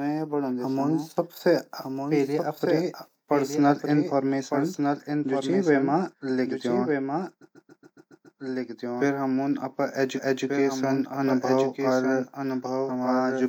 लिखद समय हमन सबसे पैली अपड परसनल इन्फोर्मेशन लिख देण फिर हमन अपडी एजूकेशन अनुभव हमरी जु